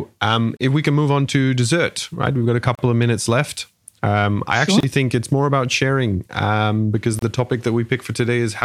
um, if we can move on to dessert, right? We've got a couple of minutes left. Um, I actually think it's more about sharing um, because the topic that we pick for today is how